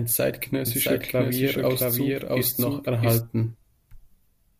zeitgenössischer Klavierauszug ist noch erhalten.